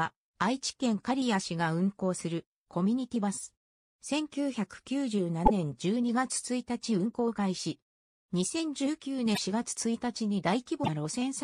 は愛知県刈谷市が運行するコミュニティバス。1997年12月1日運行開始。2019年4月1日に大規模な路線